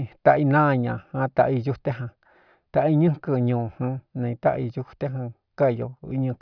taꞌa i naa ña a taꞌa iyuté jan taꞌa in ñɨ́kɨ ñuu ján neītáꞌa i ñuté jan káio u iñɨkɨ